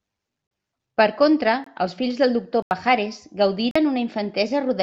Per contra, els fills del doctor Pajares gaudiren una infantesa